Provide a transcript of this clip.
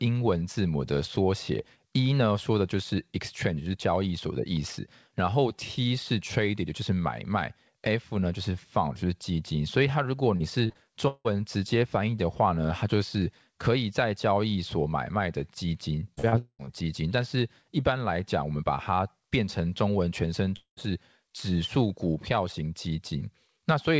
英文字母的缩写，E 呢说的就是 Exchange，就是交易所的意思；然后 T 是 Traded，就是买卖；F 呢就是 Fund，就是基金。所以它如果你是中文直接翻译的话呢，它就是。可以在交易所买卖的基金，所以它种基金。但是，一般来讲，我们把它变成中文，全称就是指数股票型基金。那所以